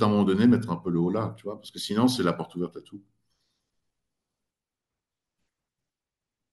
à un moment donné mettre un peu le haut là, tu vois, parce que sinon c'est la porte ouverte à tout.